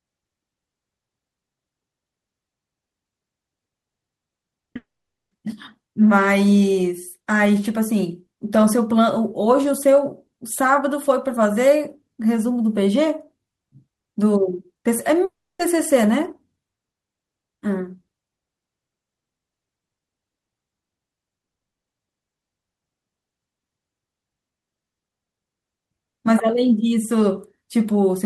Mas, aí, tipo assim, então seu plano, hoje o seu sábado foi para fazer resumo do PG? Do, TC é a mesma TCC, né? Ah, Mas além disso, tipo, você